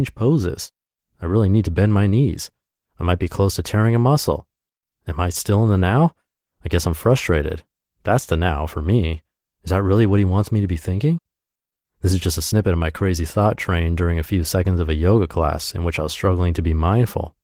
poses? I really need to bend my knees. I might be close to tearing a muscle. Am I still in the now? I guess I'm frustrated. That's the now for me. Is that really what he wants me to be thinking? This is just a snippet of my crazy thought train during a few seconds of a yoga class in which I was struggling to be mindful.